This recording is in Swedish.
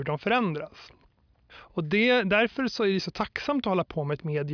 de förändras. Och det, därför så är det så tacksamt att hålla på med ett medium